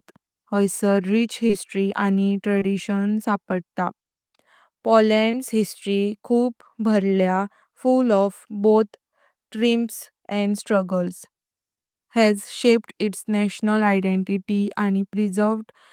हैसार rich history and tradition सापडता। Poland's history, खूप बारल्या full of both triumphs and struggles, has shaped its national identity अँणि प्रेअसेर्वेद